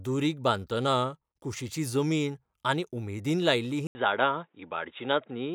दुरीग बांदतना कुशिची जमीन आनी उमेदीन लायिल्लीं हीं झाडां इबाडचीं नात न्ही?